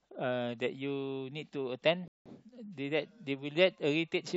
uh that you need to attend did that did will that irritates